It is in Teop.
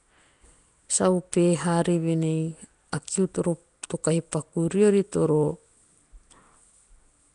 Sa upehe haari ruen ei a kiu toro to kahi paku riori toro-